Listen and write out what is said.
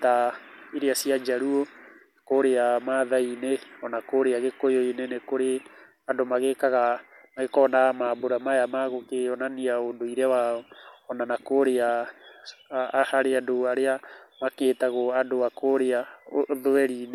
ta iria cia njaruũ, kũũrĩa maathai-inĩ. Ona kũũrĩa gĩkũyũ-inĩ, nĩ kũrĩ andũ magĩkaga agĩkorwo na mambũra maya ma gũkĩonania ũndũire wao, ona nakũũrĩa harĩ andũ arĩa magĩtagwo andũ a kũũrĩa ũthweri-inĩ,